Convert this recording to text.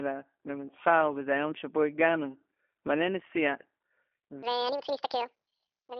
ומאוחר, וזה היום שבו הגענו, מלא נסיעה. ואני מתחיל להסתכל,